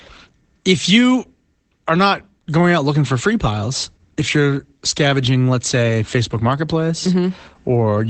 if you are not going out looking for free piles, if you're scavenging, let's say Facebook Marketplace mm-hmm. or